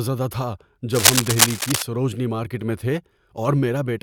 زدہ تھا جب ہم دہلی کی سروجنی مارکیٹ میں تھے اور میرا بیٹا